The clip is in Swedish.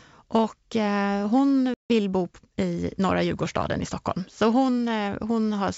och eh, hon vill bo i norra Djurgårdsstaden i Stockholm. Så hon, eh, hon har